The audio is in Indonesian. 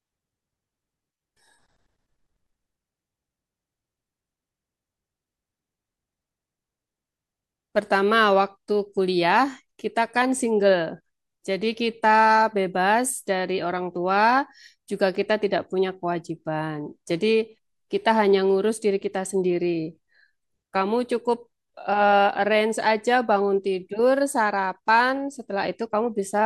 Pertama, waktu kuliah kita kan single. Jadi kita bebas dari orang tua, juga kita tidak punya kewajiban. Jadi kita hanya ngurus diri kita sendiri. Kamu cukup eh, arrange aja bangun tidur, sarapan, setelah itu kamu bisa